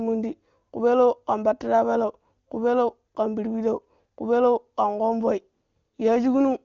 mundi, ƙupeleu kam pattira peleu ƙupeleu ƙan pirpidou, ƙupeleu ƙan ƙamvoi yaaji kunung,